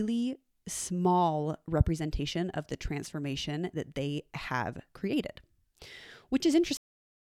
small representation of the transformation that they have created, which is interesting